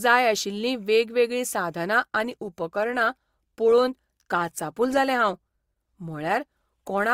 जाय आशिल्लीं वेगवेगळीं साधनां आनी उपकरणां पळोवन काचाबूल जालें हांव. म्हळ्यार, कोणाक